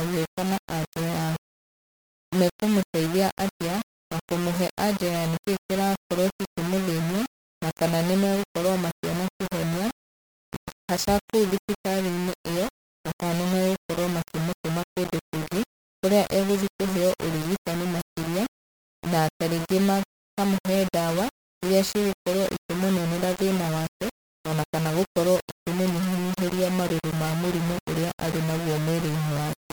magĩũka na anja ya mekũmũteithia atĩa, na kũmũhe anja ya nĩkĩ kĩrakorwo gĩkĩmũthĩnia, na kana nĩ megũkorwo makĩona kĩhonia, haca kũu thibitarĩ-inĩ ĩyo, na kana nĩ megũkorwo makĩmũtũma kũndũ kũngĩ, kũrĩa egũthi kũheo ũrigitani makĩria. Na tarĩngĩ makamũhe ndawa, irĩa cigũkorwo ikĩmũninĩra thĩna wake, ona kana gũkorwo ikĩmũnyihanyihĩria marũrũ ma mũrimũ ũrĩa arĩ naguo mwĩrĩ-inĩ wake.